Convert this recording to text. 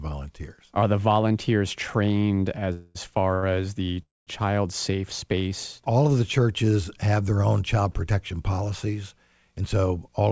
volunteers. Are the volunteers trained as far as the child safe space? All of the churches have their own child protection policies. And so all